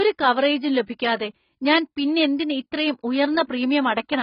ഒരു കവറേജും ലഭിക്കാതെ ഞാൻ പിന്നെന്തിന് ഇത്രയും ഉയർന്ന പ്രീമിയം അടക്കണം?